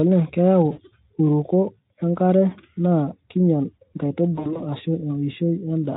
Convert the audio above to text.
oleng keyau uruko engare naa kinyal nkaitubulu ashu eishoi endaa.